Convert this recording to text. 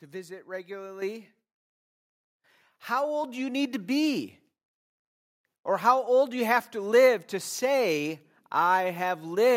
to visit regularly? How old do you need to be? Or how old do you have to live to say, I have